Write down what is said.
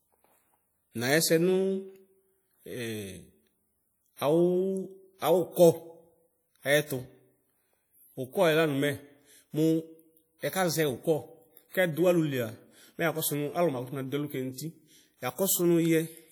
Naxɛnʋ awʋ ʋkɔ ayɛtʋ ʋkɔɛ lanʋ mɛ mʋ ɛkayɛ ʋkɔ kɛdʋ alʋlia mɛ yakɔ sʋ nʋ alʋ makʋtʋ nadʋ ɛlʋkɛ nʋti yakɔsʋ nʋ yɛ